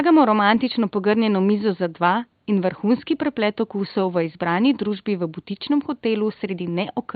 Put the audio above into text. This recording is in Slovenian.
romantično pogrnjeno mizo za dva in vrhunski preplet okusov v izbrani družbi v butičnem hotelu sredi